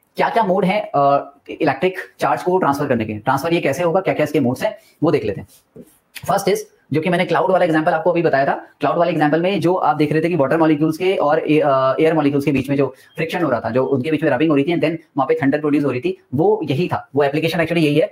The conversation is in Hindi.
क्या क्या मोड है इलेक्ट्रिक चार्ज को ट्रांसफर करने के ट्रांसफर ये कैसे होगा क्या क्या इसके मोड्स हैं वो देख लेते हैं फर्स्ट इज जो कि मैंने क्लाउड वाला एग्जाम्पल आपको अभी बताया था क्लाउड वाले एग्जाम्पल में जो आप देख रहे थे कि वाटर मॉलिक्यूल्स के और एयर मॉलिक्यूल्स के बीच में जो फ्रिक्शन हो रहा था जो उनके बीच में रबिंग हो रही थी एंड देन वहाँ पे थंडर प्रोड्यूस हो रही थी वो यही था वो एप्लीकेशन एक्चुअली यही है